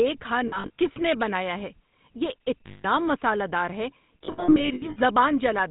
یہ کھانا کس نے بنایا ہے؟ یہ اتنا مسالہ دار ہے کہ وہ میری زبان جلا